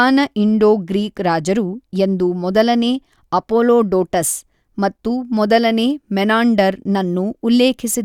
Indo-Greek ರಾಜರು ಎಂದು ಮೊದಲನೇ ಅಪೋಲೊಡೊಟಸ್ ಮತ್ತು ಮೊದಲನೇ ಮೆನಾಂಡರ್ ನನ್ನು ಉಲ್ಲೇಖಿಸಿದ್ದಾನೆ.